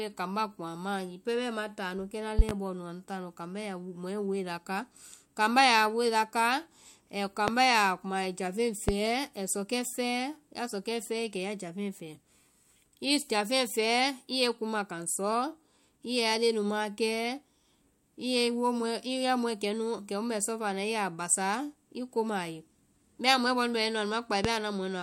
bɛɛ kambá kuŋ a maã hiŋi pɛɛ bɛɛ ma taa nu kɛ na leŋɛ bɔɔ nu a taa nu, kambá ya a mu- mɔɛ a way laka, kambá ya way laka, kambá ya a ma ai jáfeŋ fɛɛ, ai sɔkɛ fɛɛ, ya sɔkɛɛ fɛe kɛ ya jáfeŋɛ fɛɛ. I jáfeŋɛ fɛɛ i yɛ i kuŋma kaŋ sɔɔ, i yɛ ya leŋɛ maãkɛɛ. i yɛ i womɔɛ, i ya mɔɛ kɛmu bɛ sɔfana i yaa basa, i ko ma a ye. Bɛima mɔɛ bɔɔ nu bɛ hɛnu anu ma kpai bɛɛ anuã mɔɛ nuã